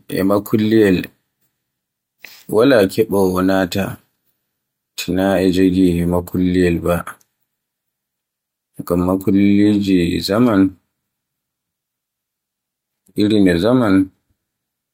e makulliyel wala keɓowoo nata, Tina e jogi makulliyel ba, ngam makulliji zaman, makulliji irin no zaman